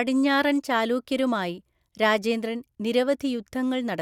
പടിഞ്ഞാറൻ ചാലൂക്യരുമായി രാജേന്ദ്രൻ നിരവധി യുദ്ധങ്ങൾ